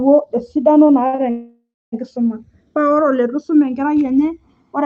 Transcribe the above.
dupoto nataa enkisuma paa ore oleitu esum enkerai enye